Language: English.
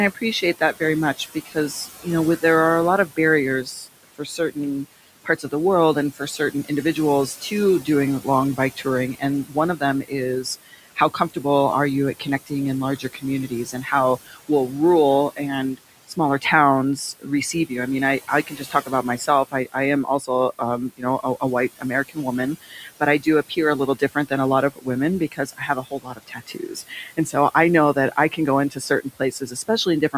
I appreciate that very much because you know with, there are a lot of barriers for certain parts of the world and for certain individuals to doing long bike touring, and one of them is how comfortable are you at connecting in larger communities, and how will rural and smaller towns receive you? I mean, I, I can just talk about myself. I, I am also um, you know a, a white American woman, but I do appear a little different than a lot of women because I have a whole lot of tattoos, and so I know that I can go into certain places places, especially in different